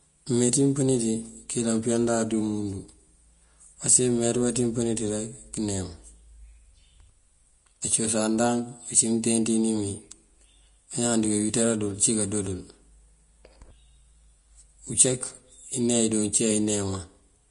Mee ţí mëmpëni ţí këyëlan pëyandar dí umundu pasëk mëmeeţ bá ţí mëmpëni ţí rek këneem. Dí cosan ndank, uncí mënten ţí inim yí bañaan aruka awíţaran dul bëncí kandoon dul. Uncak ineej andoo ci ayineeman